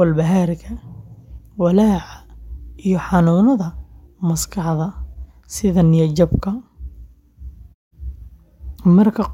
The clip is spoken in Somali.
walbahaarka, walaaca iyo xanuunada maskaxda sida niyad-jabka. Marka